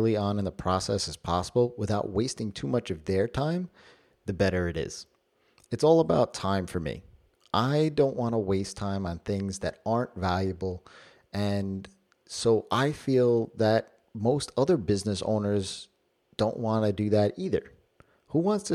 early on in the process as possible without wasting too much of their time, the better it is. It's all about time for me. I don't want to waste time on things that aren't valuable. And so I feel that most other business owners don't want to do that either who wants to